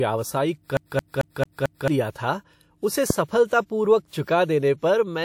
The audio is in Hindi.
व्यावसायिक क़र्ज़ लिया था, उसे सफलतापूर्वक चुका देने पर मैंने